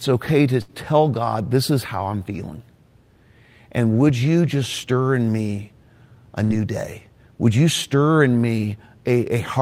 okay to tell God, this is how I'm feeling. And would you just stir in me a new day? Would you stir in me a, a heart